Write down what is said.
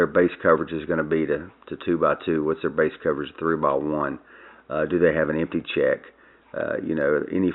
their base coverages going to be to to two by two? What's their base coverage three by one? Uh, do they have an empty check? Uh, you know, any